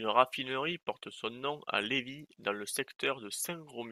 Raffinerie porte son nom à Lévis dans le secteur de Saint-Romuald.